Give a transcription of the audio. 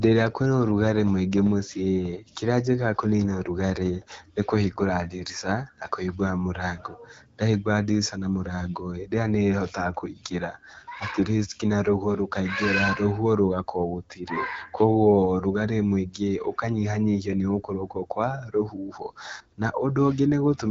ĩrĩa kwĩna ũrugarĩ mũingĩ mũciĩ kĩrĩa njĩkaga kũnina ũrugarĩ nĩ kũhingũra ndirica na kũhingũra mũrango. Ndahingũra ndirica na mũrango, hĩndĩ ĩyo nĩhotaga kũingĩra at least kinya rũhuho rũkaingĩra, rũhuho rũgakorwo gũtirĩ. Kuoguo rugarĩ mũingĩ ũkanyihanyihio nĩ gũkorwo kuo kwa rũhuho, Na, ũndũ ũngĩ nĩ gũtũmĩra